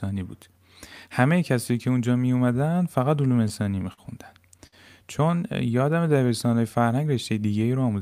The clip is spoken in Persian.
بود همه کسایی که اونجا می اومدن فقط علوم انسانی خوندن چون یادم دبیرستانهای فرهنگ رشته دیگه ای رو